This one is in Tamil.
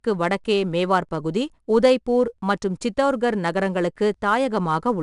வடக்கே மேவார் பகுதி உதய்பூர் மற்றும் சித்தவுர்கர் நகரங்களுக்கு தாயகமாக